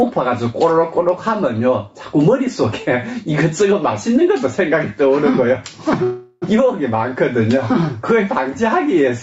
고파가지고 꼬르륵꼬르륵 하면요. 자꾸 머릿속에 이것저것 맛있는 것도 생각이 떠오는 거예요. 유혹이 많거든요. 그걸 방지하기 위해서